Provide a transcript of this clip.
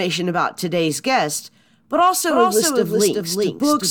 about today's guest, but also a list of links to books,